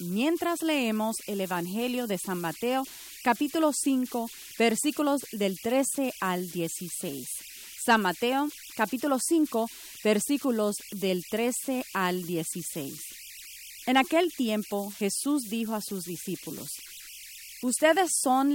mientras leemos el Evangelio de San Mateo, capítulo 5, versículos del 13 al 16. San Mateo capítulo 5, versículos del 13 al 16. En aquel tiempo Jesús dijo a sus discípulos, Ustedes son